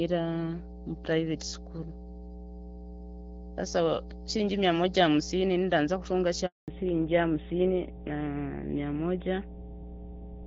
musukhulu, sasa shiringi miamoja niranga khurunga mushama shirinji hamusini na mia moja